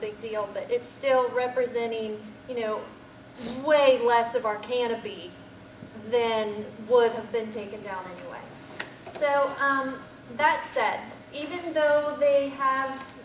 big deal, but it's still representing, you know, way less of our canopy than would have been taken down anyway. So um, that said, even though they have